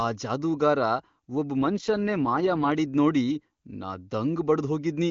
ಆ ಜಾದುಗಾರ ಒಬ್ ಮನ್ಷನ್ನೇ ಮಾಯ ಮಾಡಿದ್ನೋಡಿ ನಾ ದಂಗ್ ಬಡದ್ ಹೋಗಿದ್ನಿ.